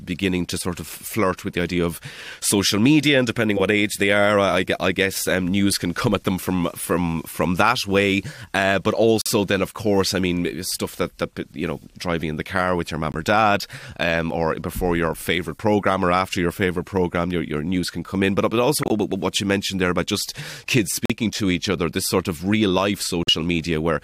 beginning to sort of flirt with the idea of social media, and depending what age they are, I, I guess um, news can come at them from from from that way. Uh, but also then, of course, I mean stuff that that you know driving in the car with your mum or dad, um, or before your favorite program or after your favorite program, your your news can come in. But but also what you mentioned there about just kids speaking to each other, this sort of real life social media where